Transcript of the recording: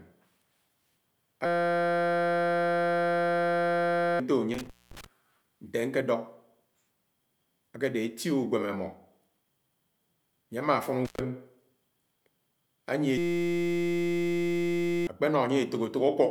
ñtó ànye nté aké ndọ akèdé eti uñwém amọ ánye àmá àfón uñwén, ányie akpenọ ánye afofok akúk